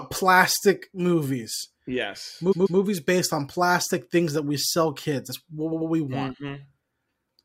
plastic movies. Yes. Movies based on plastic things that we sell kids. That's what we want. Mm-hmm.